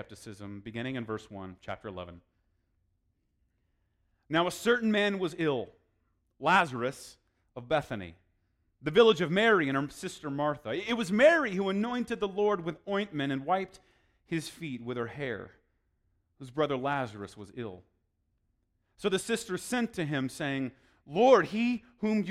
skepticism, beginning in verse 1, chapter 11. Now, a certain man was ill, Lazarus of Bethany, the village of Mary and her sister Martha. It was Mary who anointed the Lord with ointment and wiped his feet with her hair, whose brother Lazarus was ill. So the sister sent to him, saying, Lord, he whom you